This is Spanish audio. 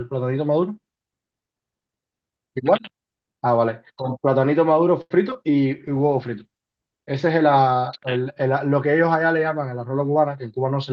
platanito maduro? Igual. Ah, vale. Con platanito maduro frito y, y huevo frito. Ese es el, ah, el- el, ah, lo que ellos allá le llaman el arroz a la cubana, que en Cuba no se